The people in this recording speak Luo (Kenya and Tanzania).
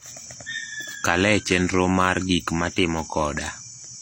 kalee chenro mar gik matimo koda